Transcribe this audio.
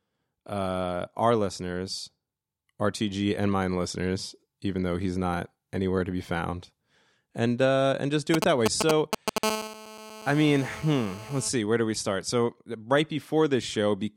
uh, our listeners, RTG and mine listeners, even though he's not anywhere to be found, and uh, and just do it that way. So. I mean, hmm, let's see, where do we start? So, right before this show,